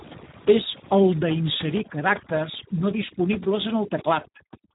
és el d'inserir caràcters no disponibles en el teclat.